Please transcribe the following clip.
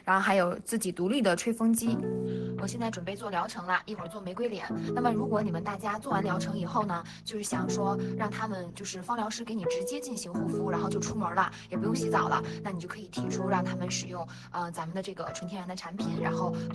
然后还有自己独立的吹风机。我现在准备做疗程了，一会儿做玫瑰脸。那么如果你们大家做完疗程以后呢，就是想说让他们就是芳疗师给你直接进行护肤，然后就出门了，也不用洗澡了，那你就可以提出让他们使用呃咱们的这个纯天然的产品，然后